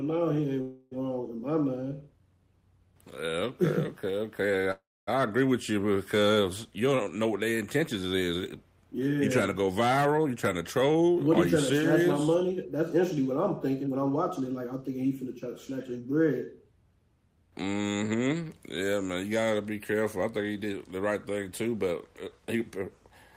no, he ain't wrong in my mind. Yeah, okay, okay, okay. I agree with you because you don't know what their intentions is. Yeah. You trying to go viral? You trying to troll? What, Are you, you serious? snatch my money? That's actually what I'm thinking when I'm watching it. Like I'm thinking he's finna try to snatch his bread. Mm-hmm. Yeah, man. You gotta be careful. I think he did the right thing too, but he